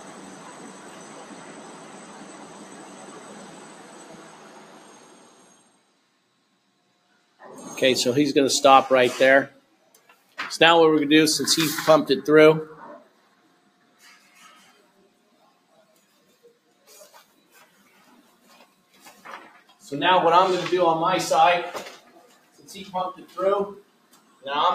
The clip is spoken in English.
Okay, so he's going to stop right there. So now what we're going to do, since he pumped it through, So now what I'm going to do on my side, since he pumped it through, now I'm